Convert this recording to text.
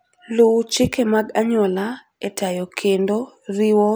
Luw chike mag anyuola e tayo kendo riwo